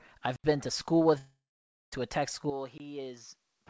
I've been to school with to a tech school. He is probably